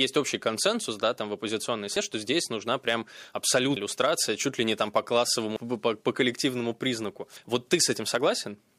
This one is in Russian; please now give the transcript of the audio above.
есть общий консенсус, да, там в оппозиционной среде, что здесь нужна прям абсолютная иллюстрация, чуть ли не там по классовому, по, по коллективному признаку. Вот ты с этим согласен?